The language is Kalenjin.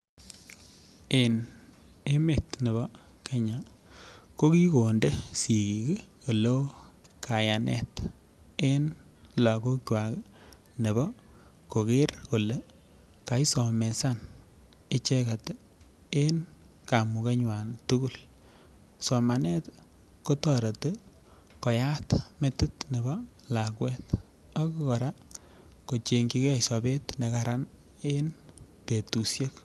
En emet nebo kenya ko kikonde sigik ole oo kayanet logokwak nebo koger kole kaisomesan icheget en kamukenywan tugul somanet ii kotoreti koyat metit nebo lakwet ak koraa kochengyigee sobet nekaran en betusiek